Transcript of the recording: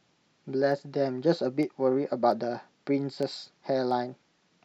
bless them just A bit worried about the prince's hairline